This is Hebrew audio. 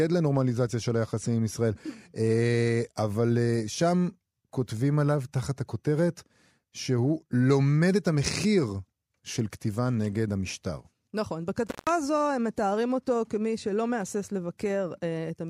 לנורמליזציה של היחסים עם ישראל. אה, אבל אה, שם כותבים עליו תחת הכותרת שהוא לומד את המחיר של כתיבה נגד המשטר. נכון. בכתבה הזו הם מתארים אותו כמי שלא מהסס לבקר אה, את